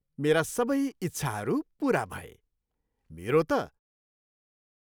मेरा सबै इच्छाहरू पुरा भए। मेरो त खुसीको